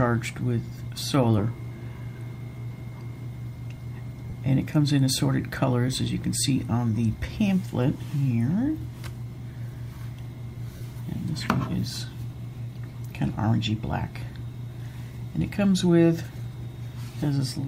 recharged with solar. And it comes in assorted colors as you can see on the pamphlet here. And this one is kind of orangey black. And it comes with has this little